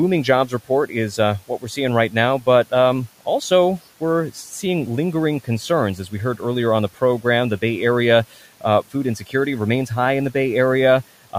booming jobs report is uh, what we're seeing right now, but um, also we're seeing lingering concerns. As we heard earlier on the program, the Bay Area uh, food insecurity remains high in the Bay Area. Uh,